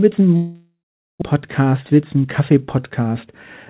ein, Mondkuchen-Podcast, Witzen ein Kaffee-Podcast.